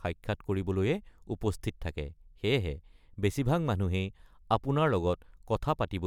সাক্ষাৎ কৰিবলৈয়ে উপস্থিত থাকে, সেয়েহে বেছিভাগ মানুহেই আপোনাৰ লগত কথা পাতিবলৈ